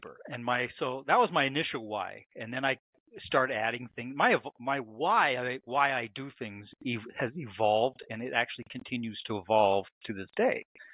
And my, so that was my initial why. And then I start adding things. My, my why, I, why I do things has evolved and it actually continues to evolve to this day.